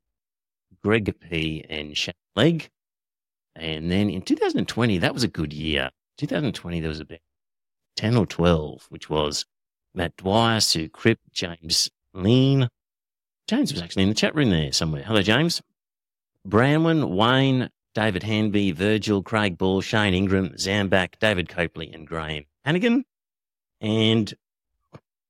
Greg P., and Shaq Leg. And then in 2020, that was a good year. 2020, there was a bit. Ten or 12, which was Matt Dwyer, Sue Cripp, James Lean. James was actually in the chat room there somewhere. Hello, James. Branwen, Wayne, David Hanby, Virgil, Craig Ball, Shane Ingram, Zambach, David Copley, and Graham Hannigan. And